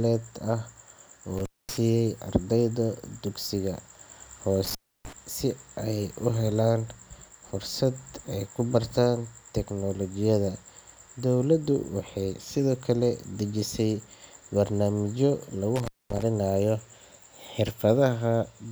ah oo siiyey ardayda dugsiyada hoose si ay u helaan fursad ay ku bartaan teknoolojiyadda. Dowladdu waxay sidoo kale dejisay barnaamijyo lagu horumarinayo xirfadaha